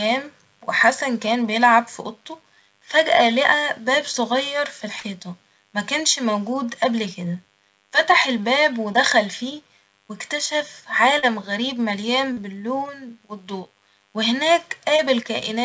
وحسن كان بيلعب في اوضته فجأة لقى باب صغير في الحيطة مكنش موجود قبل كده ، فتح الباب ودخل فيه واكتشف عالم غريب مليان باللون والضوء وهناك قابل كائنات